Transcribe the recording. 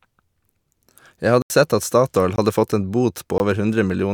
Jeg hadde sett at statoil hadde fått en bot på over 100 millioner